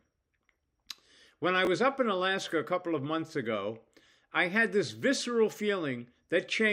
When I was up in Alaska a couple of months ago, I had this visceral feeling that change